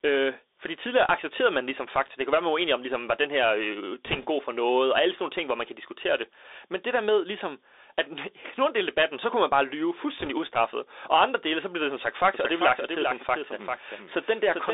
Øh, fordi tidligere accepterede man ligesom fakta. Det kunne være, man var enig om, ligesom, var den her øh, ting god for noget, og alle sådan nogle ting, hvor man kan diskutere det. Men det der med, ligesom, at nogle dele af debatten, så kunne man bare lyve fuldstændig ustraffet, og andre dele, så blev det som sagt fakta, og det blev accepteret som fakta. Mm. Så den der